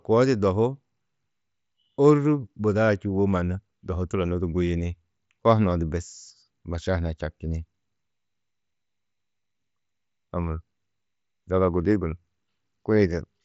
koo di dohu ôrru budaa čûwo mannu dohu turonnu du guyini, ko hunã du bes mašaa huna čabčini. A muro zaga gudi gunú, ko-ĩ du